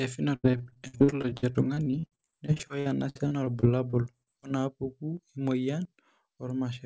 ephenotype ontology etung'ani neishooyo enasiana oorbulabul onaapuku emuoyian oormasher.